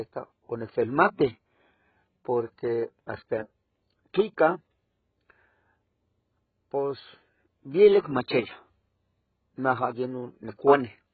o nehvilmate, porque este tlica, pos, vielic machia Najah ye nun, nehcuane,